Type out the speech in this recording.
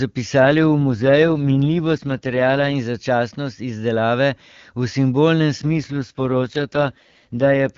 zapisali v muzeju, minljivost materiala in začasnost izdelave v simbolnem smislu sporočata, da je